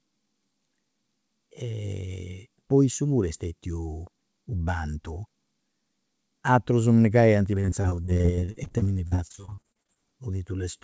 E po issu puru est stetiu u' bantu, ateurs ant pensau ita mi ndi fatzu de u' titulu d